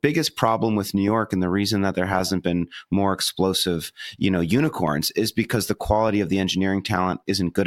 biggest problem with New York and the reason that there hasn't been more explosive, you know, unicorns is because the quality of the engineering talent isn't good